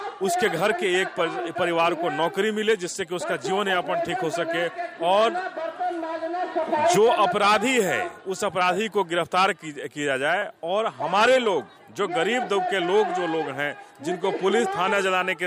उसके घर के एक परिवार को नौकरी मिले जिससे कि उसका जीवन यापन ठीक हो सके और जो अपराधी है उस अपराधी को गिरफ्तार किया जाए और हमारे लोग जो गरीब दुख के लोग जो लोग हैं जिनको पुलिस थाना जलाने के